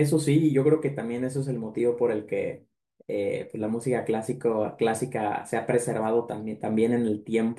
eso sí, y yo creo que también eso es el motivo por el que eh, pues la música clásico, clásica se ha preservado también, también en el tiempo.